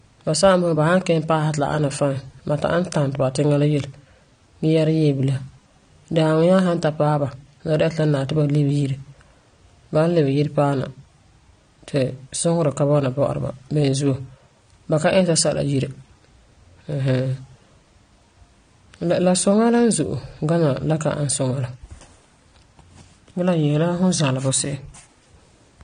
Basɛba me boi mɛ ba san kiŋɛ paɛ sa ti la ana fine, ba ta'am ni tam ba tiŋa la yele gee yɛrum yee bilam. Daaŋɔ nyaa san ta paɛ ba ti la di'a ti ba lebe yire. Ba san lebe yire paana ti suŋerɛ ni ka bɔna bɔ'ɔra ba beni zuo, ba ka iŋɛ sɛsɛla yire mm hmm. La suŋa la n zo'e gana la ka ani suŋa. Gee la yese la fum zali bu se'em.